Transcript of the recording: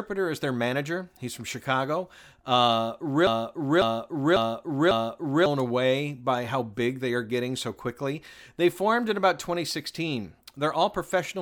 interpreter is their manager. He's from Chicago. Uh, really blown away by how big they are getting so quickly. They formed in about 2016. They're all professional